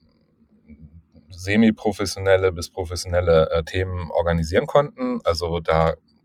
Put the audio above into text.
semi-professionelle bis professionelle äh, Themen organisieren konnten. Also da